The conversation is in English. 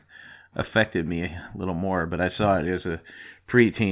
affected me a little more. But I saw it as a preteen,